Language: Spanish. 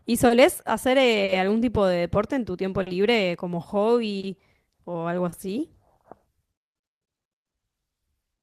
¿Y solés hacer eh, algún tipo de deporte en tu tiempo libre como hobby o algo así?